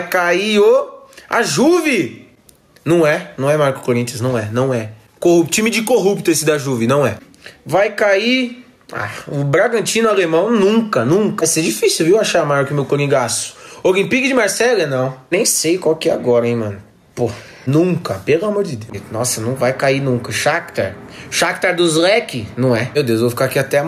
cair o... A Juve. Não é, não é Marco Corinthians, não é, não é. Corrupto, time de corrupto esse da Juve, não é. Vai cair... Ah, o Bragantino alemão nunca, nunca. Vai ser difícil, viu, achar maior que meu Coringaço. Olympique de Marselha não. Nem sei qual que é agora, hein, mano. Pô, nunca, pelo amor de Deus. Nossa, não vai cair nunca. Shakhtar. Shakhtar dos leque? Não é. Meu Deus, vou ficar aqui até